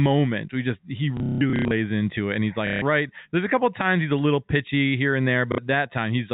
moment we just he really lays into it, and he's like right. There's a couple times he's a little pitchy here and there, but that time he's